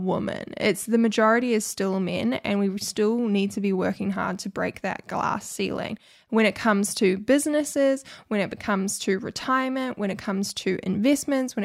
women. It's the majority is still men, and we still need to be working hard to break that glass ceiling. When it comes to businesses, when it comes to retirement, when it comes to investments, when